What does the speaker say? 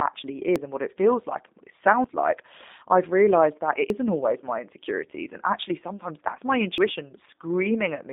actually is and what it feels like and what it sounds like, I've realized that it isn't always my insecurities. And actually, sometimes that's my intuition screaming at me